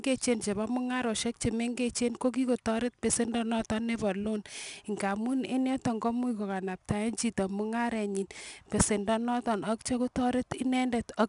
chemengechen chebo mung'aroshek chemengechen ko kikotoret besendo noto nebo loan ngaamun en yoto komuuch kokanaptaen chito mung'arenyin besendo noton atyo kotoret inendet